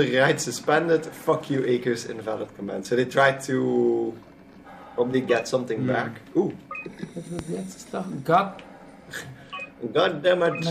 right suspended, fuck you acres invalid command. So they tried to probably get something hmm. back. Oeh. Dat was laatste slag. God. God damn it.